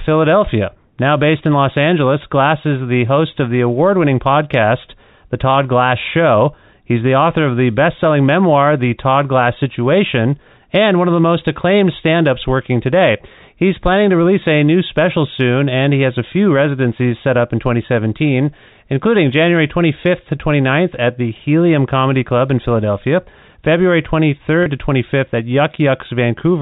Philadelphia. Now based in Los Angeles, Glass is the host of the award winning podcast, The Todd Glass Show. He's the author of the best selling memoir, The Todd Glass Situation, and one of the most acclaimed stand ups working today. He's planning to release a new special soon, and he has a few residencies set up in 2017, including January 25th to 29th at the Helium Comedy Club in Philadelphia. February 23rd to 25th at Yuk Yuk's Vancouver